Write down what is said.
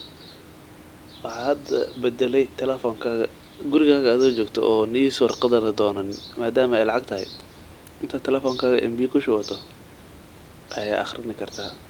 Waxa hada badalay telefonka oo adhigo guruga jogo inta lacag telefonka kushubato firsani karta.